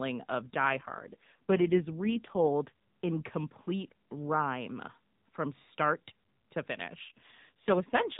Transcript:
of Die Hard, but it is retold in complete rhyme from start to finish. So essentially,